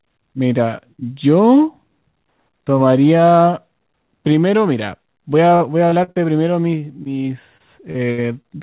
mira, yo tomaría, primero, mira, voy a, voy a hablarte primero mis, mis eh,